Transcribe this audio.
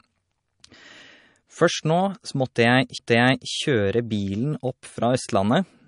Først nå så måtte jeg kjøre bilen opp fra Østlandet